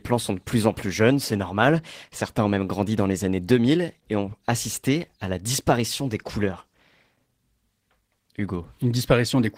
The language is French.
plan sont de plus en plus jeunes, c'est normal. Certains ont même grandi dans les années 2000 et ont assisté à la disparition des couleurs. Une disparition des